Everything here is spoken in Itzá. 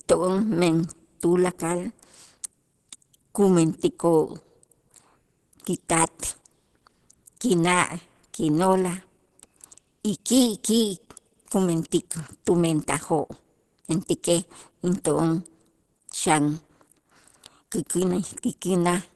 to'on men tulakal kumentikoo' kitat, kina', kinoolaj y ki' ki' kumentik tumentajoo', mentäkej into'on xan käkänej kikinaj